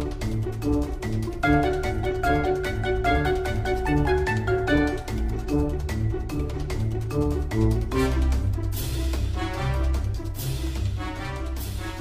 Yeah,